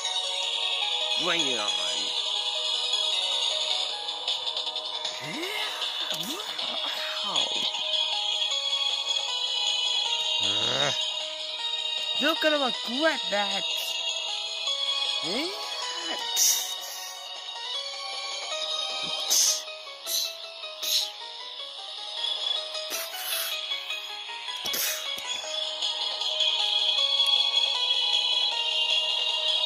Bring on. you're gonna regret that. What?